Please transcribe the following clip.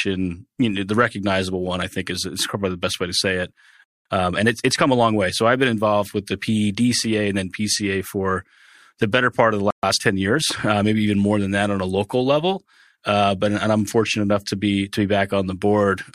you know, the recognizable one I think is it's probably the best way to say it um, and it's it's come a long way so I've been involved with the PDCA and then PCA for the better part of the last ten years uh, maybe even more than that on a local level uh, but and I'm fortunate enough to be to be back on the board.